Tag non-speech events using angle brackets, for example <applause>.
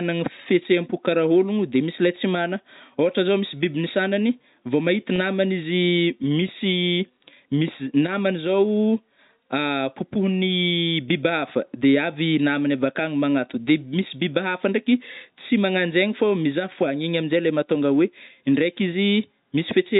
managna fietsehampo kara ôlogno de misy tsy lai magnana, ôtra zao misy biby nisanagny vô mahita namagny izy <hesitation> misy-misy namany zao <hesitation> popohogny biby hafa de avy namagny avakagny magnantogno de misy biby hafa ndraiky tsy magnanjegny fô mizaha foagna igny amizay le mahatonga oe ndraiky izi misy fietsempô